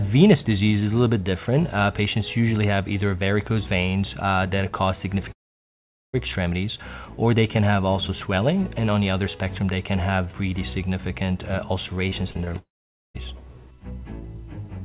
venous disease is a little bit different. Uh, patients usually have either varicose veins uh, that cause significant extremities, or they can have also swelling, and on the other spectrum, they can have really significant uh, ulcerations in their extremities.